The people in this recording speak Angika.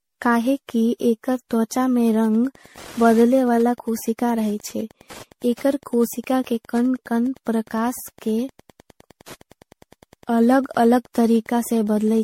काहे कि एकर तोचा में रङ्ग बदलेवाला खोसिका रहेंचे। एकर खोसिका के कन-कन प्रकास के अलग अलग तरीका से बदलेंचे।